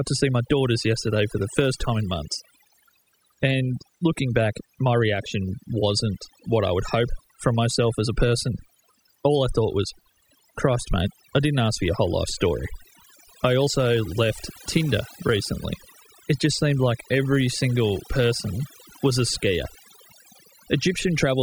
got to see my daughters yesterday for the first time in months. And looking back, my reaction wasn't what I would hope from myself as a person. All I thought was, Christ, mate, I didn't ask for your whole life story. I also left Tinder recently. It just seemed like every single person was a skier. Egyptian travel